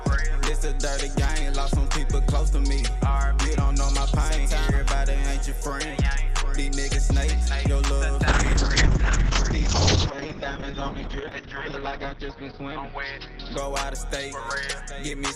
This a dirty game, lost some people close to me. You don't know my pain, everybody ain't your friend. These niggas snakes, your love ain't real. These hoes fake, diamonds on me dripping. Look like I just been swimming. Go out of state, get me